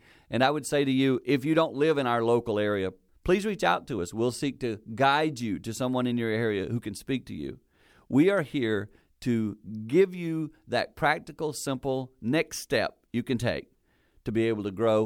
And I would say to you, if you don't live in our local area, please reach out to us. We'll seek to guide you to someone in your area who can speak to you. We are here to give you that practical, simple next step you can take to be able to grow